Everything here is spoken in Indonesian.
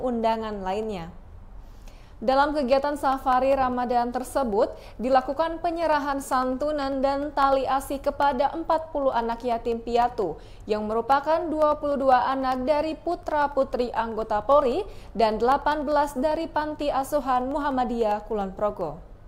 undangan lainnya. Dalam kegiatan safari Ramadan tersebut, dilakukan penyerahan santunan dan tali asih kepada 40 anak yatim piatu yang merupakan 22 anak dari putra-putri anggota Polri dan 18 dari Panti Asuhan Muhammadiyah Kulon Progo.